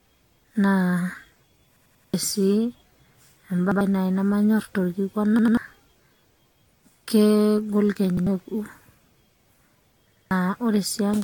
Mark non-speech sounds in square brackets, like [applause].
naa ore sii embae naai nemanyorr torkikwa naa, kegol kenya. [inaudible] Naa ore sii